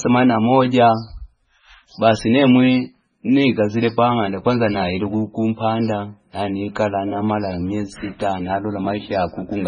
themanamoja basi nemwi nikazile pang'anda kwanza naile kupanda nanikala nyenzi sita nalola maisha ya kukwa